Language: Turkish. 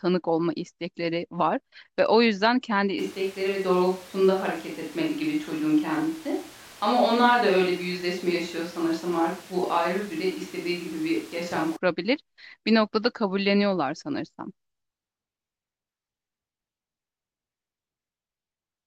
tanık olma istekleri var ve o yüzden kendi istekleri ve doğrultusunda hareket etmeli gibi çocuğun kendisi. Ama onlar da öyle bir yüzleşme yaşıyor sanırsam artık bu ayrı bir birey istediği gibi bir yaşam kurabilir. Bir noktada kabulleniyorlar sanırsam.